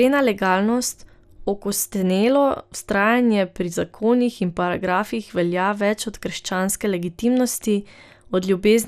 legalnost, okostenelo vztrajanje pri zakonih in paragrafih velja več od krščanske legitimnosti, od ljubezni